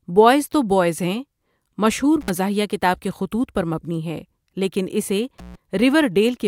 'boys تو boys ہیں' مشہور مزاحیہ کتاب کی خطوط پر مبنی ہے لیکن اسے ریورڈیل کے